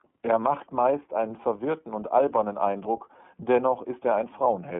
Er macht meist einen verwirrten und albernen Eindruck, dennoch ist er ein Frauenheld.